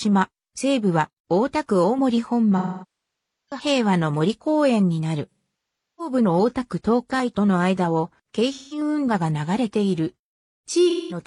島、西部は大田区大森本平和の森公園になる。部の大田区東海との間を京運河が流れている。地